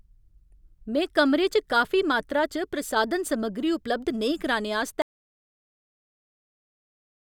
में कमरे च काफी मात्तरा च प्रसाधन समग्री उपलब्ध नेईं कराने आस्तै